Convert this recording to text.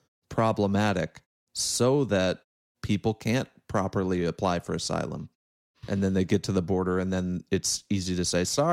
problematic so that people can't properly apply for asylum. And then they get to the border and then it's easy to say, "Sorry,